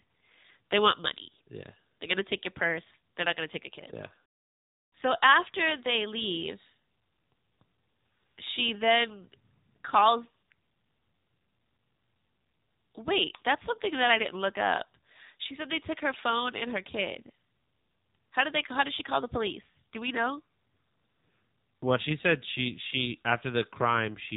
they want money. Yeah. They're going to take your purse. They're not going to take a kid. Yeah. So after they leave, she then calls Wait, that's something that I didn't look up. She said they took her phone and her kid. How did they? How did she call the police? Do we know? Well, she said she she after the crime she